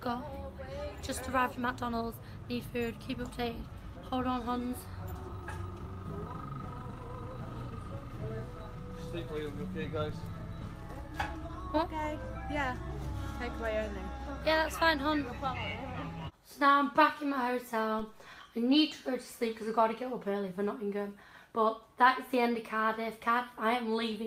girl. Just arrived from McDonald's. Need food. Keep updated. Hold on, Hans. Takeaway only, okay, guys? What? Okay. Yeah. Takeaway only. Yeah, that's fine, hon. So now I'm back in my hotel. I need to go to sleep because I've got to get up early for Nottingham. But that is the end of Cardiff. Cardiff, I am leaving